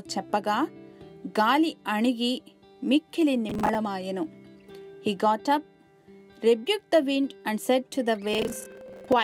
చెప్పగా గాలి అణిగి మిక్కిలి నిమ్మళమాయెను he got up rebuked the wind and said to the waves, Quiet,